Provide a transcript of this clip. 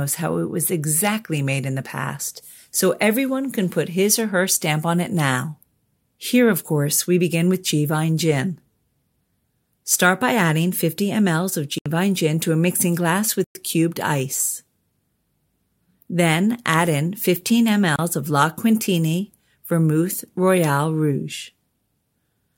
how it was exactly made in the past, so everyone can put his or her stamp on it now. Here, of course, we begin with G'Vine Gin. Start by adding 50 ml of G'Vine Gin to a mixing glass with cubed ice. Then add in 15 ml of La Quintinye Vermouth Royal Rouge.